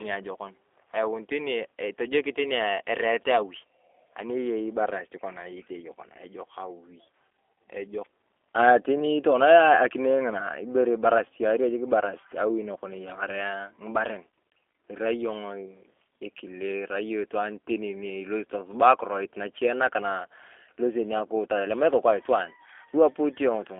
nia ajokon iyani teni, itojoki teni ereet awi. Ani eyei ibarasit kona, ejok awi. Ejok, aah teni tokona akinee ng'ina ibere bee ibarasit iyakar yong jik ibarasit, awi ng'ina iyakana ng’ibaren irai yong ekile, irai yong itwaan teni ilosi tesub akiroit nache ndakaa na ilosi teni akuta tolem ikoku aitwaan kiwoput yong ng'itung'a.